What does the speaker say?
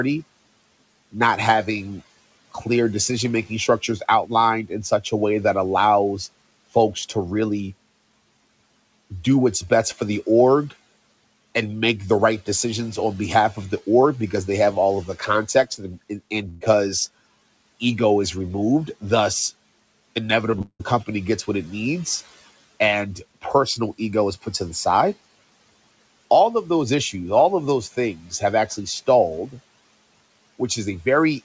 not having clear decision making structures outlined in such a way that allows folks to really do what's best for the org and make the right decisions on behalf of the org because they have all of the context and, and because ego is removed, thus inevitably the company gets what it needs and personal ego is put to the side. All of those issues, all of those things have actually stalled, which is a very